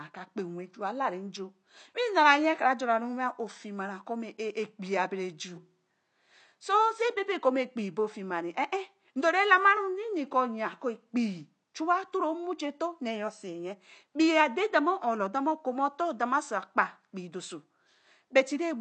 ka gbe-wn ju alare ju wi nara-yi ka jon wen ooh fima kɔ̄ ɛkpii aberi juu so sa bebe kɔ ɛkpii bo fima ɛɛh ɛɛh dori lama nnene kɔ̄ ya kɔ̄ ɛkpii jua nmujito nee sa-ye ɛi ade demo-un dema okuma otor dema oso agba ɛkpii dor so buty remo